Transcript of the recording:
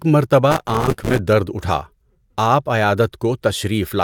مرتبہ آنکھ میں درد اٹھا، آپ عیادت کو تشریف